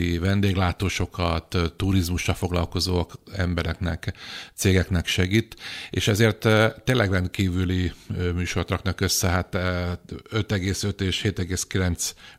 vendéglátósokat, turizmussal foglalkozó embereknek, cégeknek segít, és ezért tényleg rendkívüli műsort raknak össze, hát 5,5 és 7,9